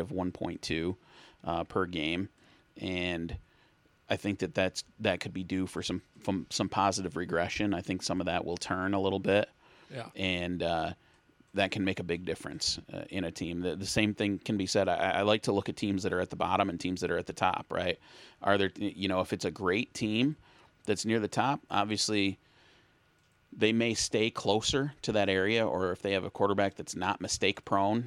1.2 uh, per game, and I think that that's that could be due for some some positive regression. I think some of that will turn a little bit. Yeah. And uh, that can make a big difference uh, in a team. The, the, same thing can be said. I, I, like to look at teams that are at the bottom and teams that are at the top. Right? Are there you know if it's a great team that's near the top, obviously they may stay closer to that area, or if they have a quarterback that's not mistake prone,